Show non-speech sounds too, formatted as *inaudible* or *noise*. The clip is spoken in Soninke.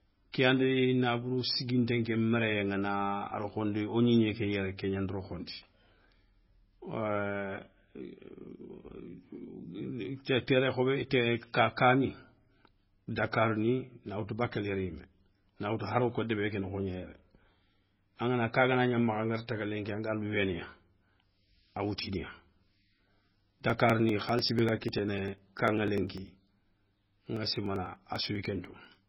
Ké yandi nabourou siginté kén méréyéŋa na rokhondi o gnigné ké yéré ké gnandi rokhondi, *hesitation* terré khoboyé ka kani dakar ni na woutou bakél yéré yimé. na woutou haro kou débé ké nokho gna yéré, angana ka gana gna makha angada taga lenki anga louwéna, a woutiniya, dakarni khalssi bé ga kiténé, ka ŋa lenki ŋa simana, assouyi kentou